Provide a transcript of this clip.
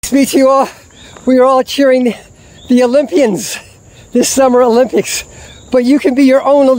to meet you all. We are all cheering the Olympians this Summer Olympics, but you can be your own